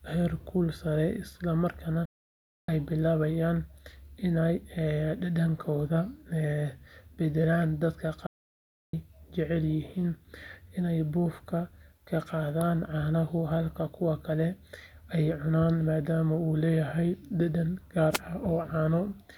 heerkul sare isla markaana ay bilaabayaan inay dhadhankooda beddelaan dadka jecel yihiin inay buufka ka qaadaan caanaha halka kuwa kalena ay cunaan maadaama uu leeyahay dhadhan gaar ah oo caano